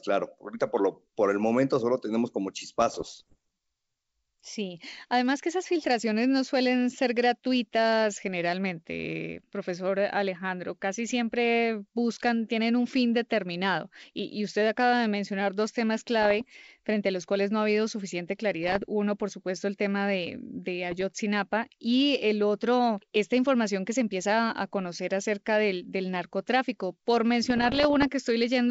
claro. Ahorita por, lo, por el momento solo tenemos como chispazos Sí, además que esas filtraciones no suelen ser gratuitas generalmente, profesor Alejandro, casi siempre buscan, tienen un fin determinado. Y, usted acaba de mencionar dos temas clave frente a los cuales no ha habido suficiente claridad. Uno, por supuesto, el tema de, de Ayotzinapa y el otro, esta información que se empieza a conocer acerca del, del narcotráfico. Por mencionarle una que estoy leyendo